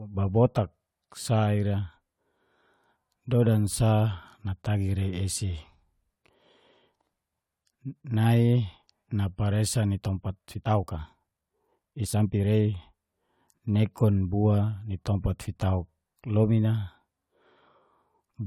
baba botak sa ira, dodan sa natagi rei esi nai naparesa ni tompat fitauk a. I sampe rei, nekun bua ni tompat fitauk lomin a